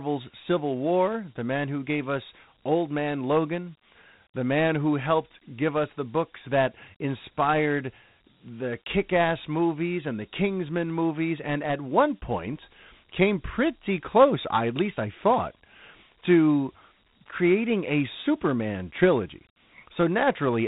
Marvel's Civil War, the man who gave us Old Man Logan, the man who helped give us the books that inspired the kick ass movies and the Kingsman movies, and at one point came pretty close, I, at least I thought, to creating a Superman trilogy. So, naturally,